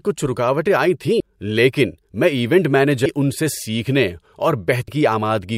کچھ رکاوٹیں آئی تھیں، لیکن میں ایونٹ مینیجر ان سے سیکھنے اور بہتری کی آمادگی